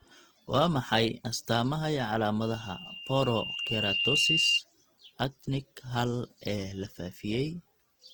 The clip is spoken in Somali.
Waa maxay astamaha iyo calaamadaha Porokeratosis, actinic hal ee la faafiyey?